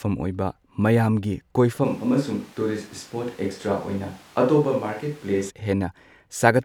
ꯑꯣꯏꯕ ꯃꯌꯥꯝꯒꯤ ꯀꯣꯏꯐꯝ ꯑꯃꯁꯨꯡ ꯇꯨꯔꯤꯁ ꯁ꯭ꯄꯣꯠ ꯑꯦꯛꯁꯇ꯭ꯔꯥ ꯑꯣꯏꯅ ꯑꯇꯣꯞꯄ ꯃꯥꯔꯀꯦꯠ ꯄ꯭ꯂꯦꯁ ꯍꯦꯟꯅ